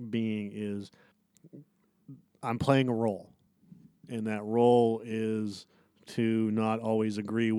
being is, I'm playing a role, and that role is to not always agree